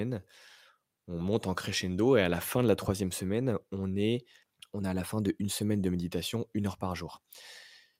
on monte en crescendo et à la fin de la troisième semaine, on est, on à la fin de une semaine de méditation, une heure par jour.